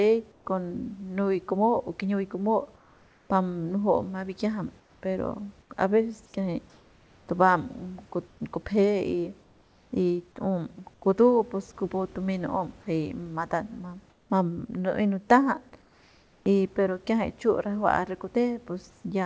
bareik con nuy kumu o kiñiuy kumu pa munujum ma bikiajam pero a veces kiajay tubam kupje y y tu'um kutu pus kupu tumeiñ nu'um jay mat jay munu'uey nutajat y pero kiajay chu rajua re kute pus ya